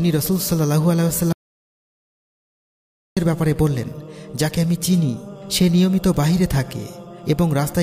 তিনি রসুল সাল্লাহু আলাইসাল্লাম ব্যাপারে বললেন যাকে আমি চিনি সে নিয়মিত বাহিরে থাকে এবং রাস্তায়